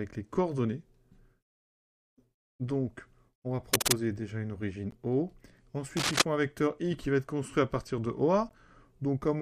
avec les coordonnées. Donc, on va proposer déjà une origine O. Ensuite, il faut un vecteur I qui va être construit à partir de OA. Donc, comme